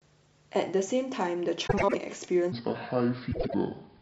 at the same time the child may experience a high fever